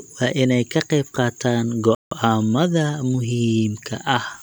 waa inay ka qayb qaataan go'aamada muhiimka ah.